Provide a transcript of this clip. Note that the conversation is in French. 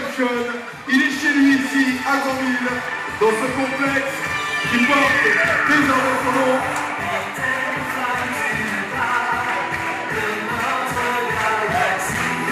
Gapchon. Il est chez lui ici, à Grandville, dans ce complexe qui porte des